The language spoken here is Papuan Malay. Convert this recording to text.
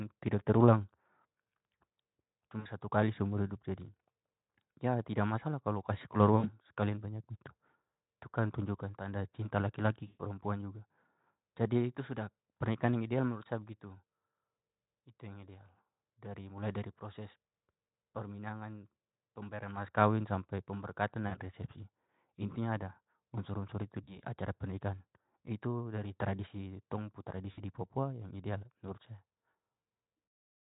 tidak terulang. Cuma satu kali seumur hidup jadi tidak masalah kalau kasih keluar uang sekalian banyak begitu. Itu kan tunjukkan tanda cinta laki-laki perempuan juga. Jadi itu sudah pernikahan yang ideal menurut saya begitu. Itu yang ideal. Dari- mulai dari proses peminangan, pemberian mas kawin, sampai pemberkatan resepsi. Intinya ada unsur-unsur itu acara pernikahan. Itu dari tradisi- tong pu tradisi di papua yang ideal menurut saya.